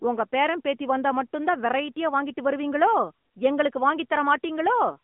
உங்க பேரன், பேத்தி வந்தா மட்டும்தான் வெரைட்டியா வாங்கிட்டு வருவீங்களோ... எங்களுக்கு வாங்கித்தர மாட்டீங்களோ?